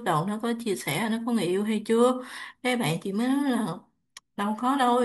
đầu nó có chia sẻ nó có người yêu hay chưa Cái bạn chị mới nói là đâu có đâu